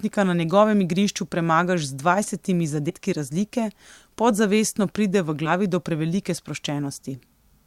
na njegovem igrišču premagaš z dvajsetimi zadetki razlike, podzavestno pride v glavi do prevelike sproščenosti.